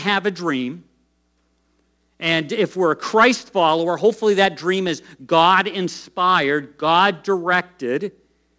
have a dream, and if we're a Christ follower, hopefully that dream is God inspired, God directed.